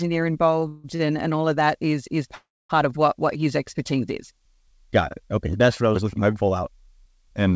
engineer involved and, and all of that is is part of what what his expertise is. Got it. Okay, that's what I was looking for. Out and